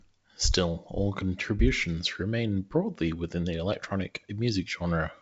Still, all contributions remain broadly within the electronic music genre.